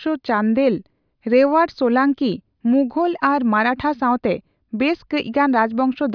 ᱪᱟᱱᱫᱮᱞ, ᱨᱮᱣᱭᱟᱨ ᱥᱳᱞᱟᱝᱠᱤ, ᱢᱩᱜᱷᱚᱞ ᱟᱨ ᱢᱟᱨᱟᱴᱷᱟ ᱥᱟᱣᱛᱮ ᱵᱮᱥ ᱠᱟᱹᱪᱜᱟᱱ ᱨᱟᱡᱽᱵᱚᱝᱥᱚ